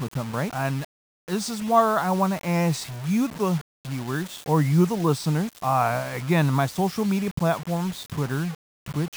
with him, right? And this is where I want to ask you, the viewers, or you, the listeners. Uh, again, my social media platforms Twitter, Twitch,